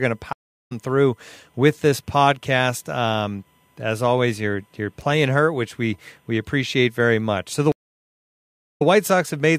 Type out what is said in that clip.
going to power on through with this podcast. Um, as always, you're you're playing hurt, which we we appreciate very much. So the White Sox have made